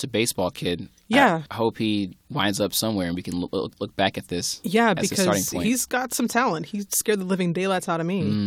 to baseball kid yeah. I hope he winds up somewhere and we can look, look back at this. Yeah, because he's got some talent. He scared the living daylights out of me. Mm.